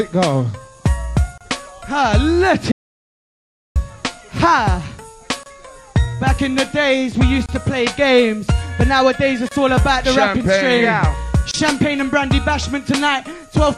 it go. Ha, let Ha. Back in the days, we used to play games, but nowadays it's all about the Champagne. rapping stream. Champagne and brandy bashment tonight, 12